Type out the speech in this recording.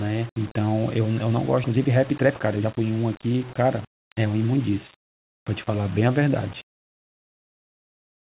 né? Então eu, eu não gosto Inclusive rap e trap, cara, eu já fui em um aqui, cara, é uma imundice, pra te falar bem a verdade.